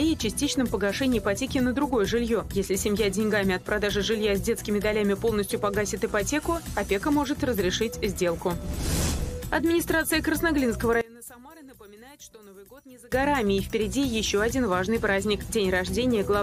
и частичном погашении ипотеки на другое жилье. Если семья деньгами от продажи жилья с детскими долями полностью погасит ипотеку, опека может разрешить сделку. Администрация Красноглинского района Самары напоминает, что Новый год не за горами, и впереди еще один важный праздник – день рождения